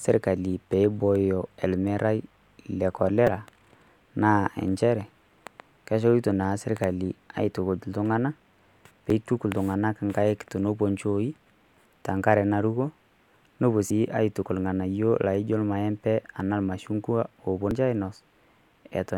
serkali peyie eibooyo ermerai le Cholera naa inchere, kepuoita naa serkali aitukuj iltung'ana, pee eituk iltung'ana inkaik tenepuo inchooi tenkare naruko, nepuo sii aituku ilg'anayio laijo olmaembe ashu olmashugwa loopuo ninche ainos, eton